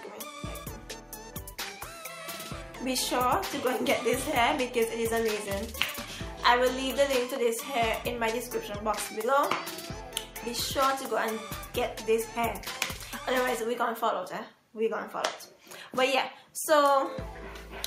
Be sure to go and get this hair because it is amazing. I will leave the link to this hair in my description box below. Be sure to go and get this hair. Otherwise, we're gonna fall out, eh? We're gonna fall out. But yeah, so